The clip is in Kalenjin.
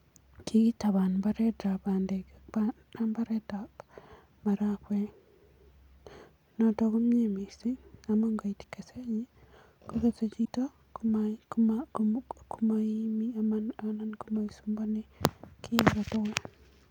kikitaban imbaaretab bandek ak imbaaretab marakwek, noto komie mising amun ngoit keset nyin kokesei chito komaiimi anan komaisumbuani kiy age tugul.